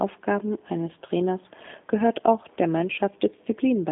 Aufgaben eines Trainers gehört auch, der Mannschaft Disziplin